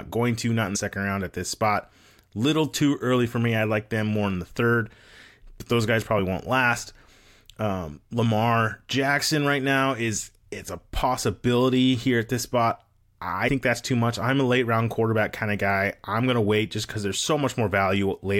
going to, not in second round at this spot. Little too early for me. I like them more in the third. But those guys probably won't last. Um, Lamar Jackson right now is it's a possibility here at this spot. I think that's too much. I'm a late round quarterback kind of guy. I'm going to wait just because there's so much more value later